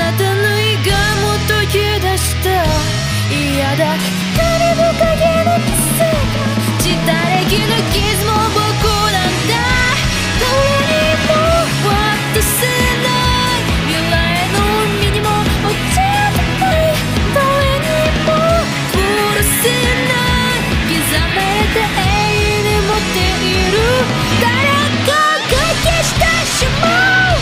still だ光のい